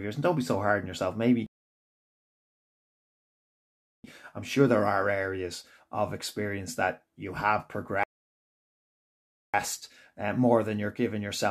years. And don't be so hard on yourself. Maybe I'm sure there are areas of experience that you have progressed uh, more than you're giving yourself